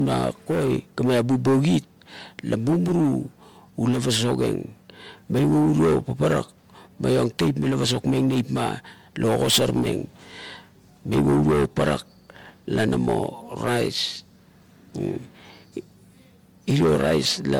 na koi ga meabu bo kit la mumuru ula pasokmeng meiva urio parak meiong teip mila pasokmeng la ogosarmeng la ogosarmeng meiva urio parak la na mo rais. Irio rais la